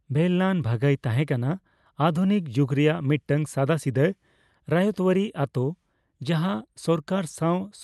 ᱵᱷᱮᱞᱞᱟᱱ ᱵᱷᱟᱜᱟᱭ ᱛᱟᱦᱮᱸ ᱠᱟᱱᱟ ᱟᱫᱷᱩᱱᱤᱠ ᱡᱩᱠ ᱨᱮᱭᱟᱜ ᱢᱤᱫᱴᱟᱝ ᱥᱟᱫᱟᱥᱤᱫᱟᱹ ᱨᱟᱭᱛᱚᱣᱟᱨᱤ ᱟᱛᱳ, ᱡᱟᱦᱟ ᱥᱚᱨᱠᱟᱨ ᱥᱟᱣ